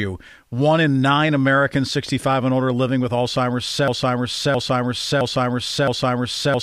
One in nine Americans 65 and older living with Alzheimer's,